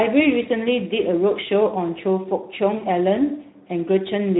library recently did a roadshow on Choe Fook Cheong Alan and Gretchen